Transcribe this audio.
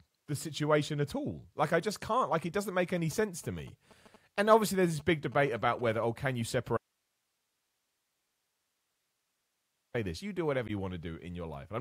the situation at all. Like, I just can't. Like, it doesn't make any sense to me and obviously there's this big debate about whether oh can you separate say this you do whatever you want to do in your life and I'm